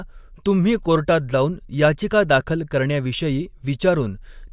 तुम्ही कोर्टात जाऊन याचिका दाखल करण्याविषयी विचारून